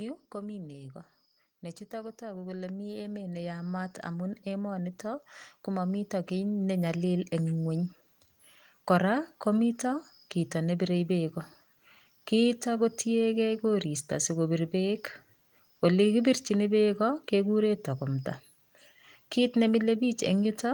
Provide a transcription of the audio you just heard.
yu komi nego ,Nechuto kotoku kole mii emet neyamat amun emonito komomito kii nenyalil eng ingweny, kora komito kito nebire beek ko kiito kotieke koristo sikobir beek olekibirchini beek ko kekuren tokomta, kit nemilebich en yuto